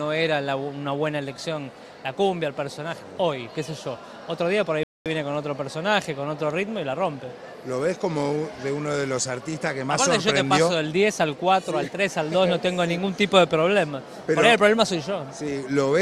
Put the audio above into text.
no era una buena elección la cumbia, el personaje, hoy, qué sé yo. Otro día por ahí viene con otro personaje, con otro ritmo y la rompe. ¿Lo ves como de uno de los artistas que más Aparte yo te paso del 10 al 4, al 3, al 2, no tengo ningún tipo de problema. Pero, por ahí el problema soy yo. Sí, ¿lo